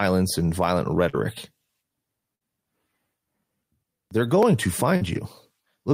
violence and violent rhetoric they're going to find you look